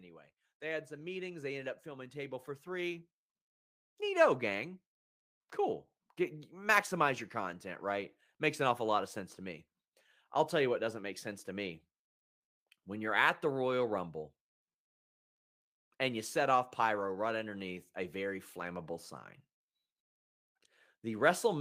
anyway. They had some meetings. They ended up filming Table for Three. Neato, gang. Cool. Get, maximize your content, right? Makes an awful lot of sense to me. I'll tell you what doesn't make sense to me. When you're at the Royal Rumble and you set off pyro right underneath a very flammable sign, the WrestleMania